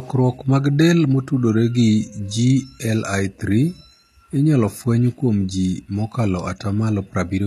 Lokruok mag del motudore gi GLI3 inyalo fweny kuom ji mokalo 75%